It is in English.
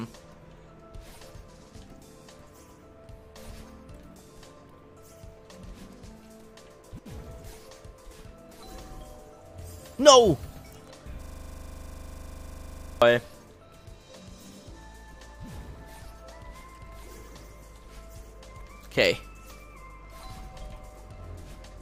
No! boy.